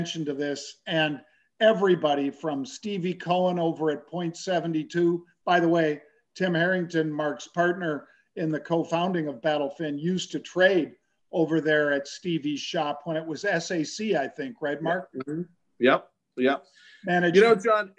to this and everybody from Stevie Cohen over at Point 72. By the way, Tim Harrington, Marc's partner in the co founding of Battlefin, used to trade over there at Stevie's shop when it was SAC, I think, right, Marc? Mm-hmm. Yep, yep. Managing. You know, Jon,